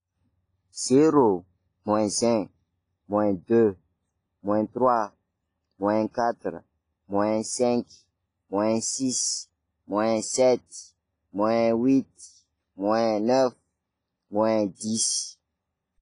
Zéro, moins un, moins deux, moins trois, moins quatre, moins cinq, moins six, moins sept, moins huit, moins neuf, moins dix.